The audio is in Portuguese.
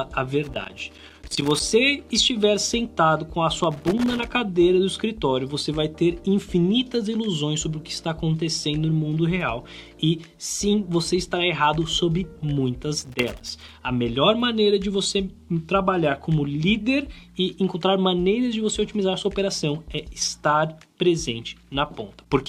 a verdade. Se você estiver sentado com a sua bunda na cadeira do escritório, você vai ter infinitas ilusões sobre o que está acontecendo no mundo real. E sim, você está errado sobre muitas delas. A melhor maneira de você trabalhar como líder e encontrar maneiras de você otimizar sua operação é estar presente na ponta. Porque